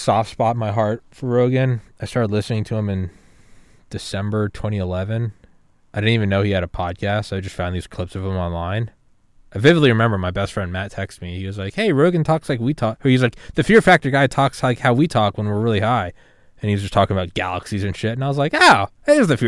soft spot in my heart for Rogan. I started listening to him in December 2011. I didn't even know he had a podcast. So I just found these clips of him online. I vividly remember my best friend Matt texted me. He was like, "Hey, Rogan talks like we talk." He's like, "The Fear Factor guy talks like how we talk when we're really high," and he was just talking about galaxies and shit. And I was like, "Oh, he's the Fear